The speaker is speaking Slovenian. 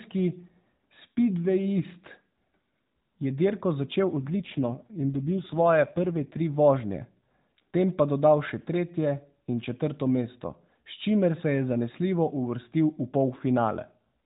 spidvejist je dirko začel odlično in dobil svoje prve tri vožnje, tem pa dodal še tretje in četrto mesto, s čimer se je zanesljivo uvrstil v polfinale.